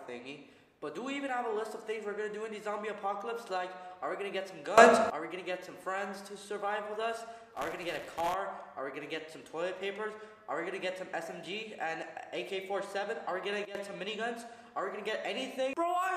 thingy. But do we even have a list of things we're gonna do in the zombie apocalypse? Like, are we gonna get some guns? Are we gonna get some friends to survive with us? Are we gonna get a car? Are we gonna get some toilet papers? Are we gonna get some SMG and AK-47? Are we gonna get some miniguns? Are we gonna get anything? Bro, I